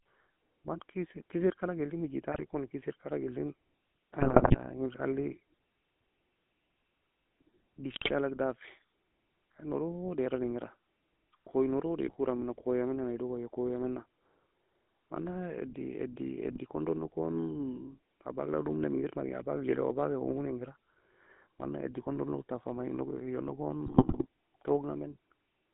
Man kaiser ka alag elimi guitar ekoni keisar ka alag elin engir alie dig alag daff koye norodra engira koye norod ekora mena koye mena ayi dogo koye menia eddi eddi kondon nogon abak lak domina engir mani abak jeloe abak koni engira mana eddi kondon nog ta fa mani. Eddi eyion nogon touge nami